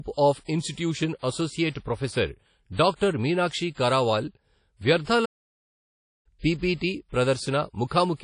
of institution associate professor doctor Meenakshi Karawal వ్యర్ధాల PPT, ప్రదర్శన, ముఖాముఖి